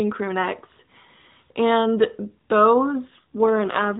crew necks. And those were an average